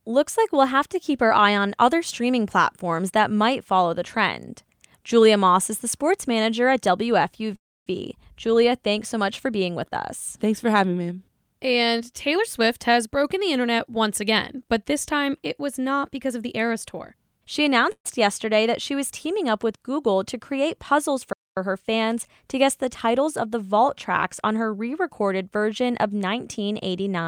Looks like we'll have to keep our eye on other streaming platforms that might follow the trend. Julia Moss is the sports manager at WFUV. Julia, thanks so much for being with us. Thanks for having me. And Taylor Swift has broken the internet once again, but this time it was not because of the Eras tour. She announced yesterday that she was teaming up with Google to create puzzles for her fans to guess the titles of the vault tracks on her re recorded version of 1989.